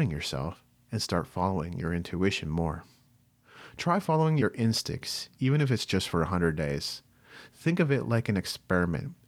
yourself and start following your intuition more. Try following your instincts, even if it's just for 100 days. Think of it like an experiment